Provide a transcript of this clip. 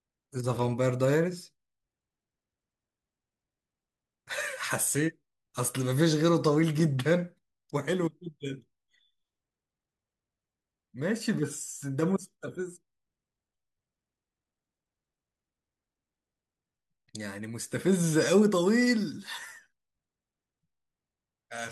ذا فامباير دايرز حسيت اصل مفيش غيره طويل جدا وحلو جدا ماشي بس ده مستفز يعني مستفز قوي طويل آه،